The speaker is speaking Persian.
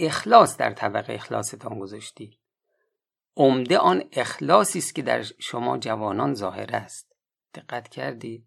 اخلاص در طبق اخلاصتان گذاشتید عمده آن اخلاصی است که در شما جوانان ظاهر است دقت کردید